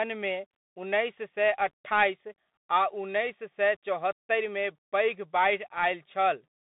स्मरणमे, उन्नैस सए अट्ठाइस आ उन्नैस सए चौहत्तरिमे पैघ बाढ़ि आयल छल।